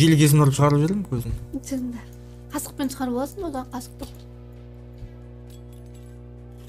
кезімді ұрып шығарып жібердім көзін қасықпен шығарып аласың одан қасық